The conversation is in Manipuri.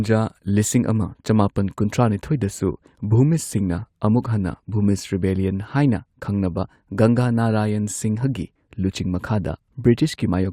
ꯀꯨꯝꯖꯥ ꯂꯤꯁꯤꯡ ꯑꯃ ꯆꯃꯥꯄꯟ ꯀꯨꯟꯊ꯭ꯔꯥꯅꯤꯊꯣꯏꯗꯁꯨ ꯚꯨꯃꯤꯖꯁꯤꯡꯅ ꯑꯃꯨꯛ ꯍꯟꯅ ꯚꯨꯃꯤꯖ ꯔꯤꯕꯦꯂꯤꯌꯟ ꯍꯥꯏꯅ ꯈꯪꯅꯕ ꯒꯪꯒꯥ ꯅꯥꯔꯥꯌꯟ ꯁꯤꯡꯍꯒꯤ ꯂꯨꯆꯤꯡ ꯃꯈꯥꯗ ꯕ꯭ꯔꯤꯇꯤꯁꯀꯤ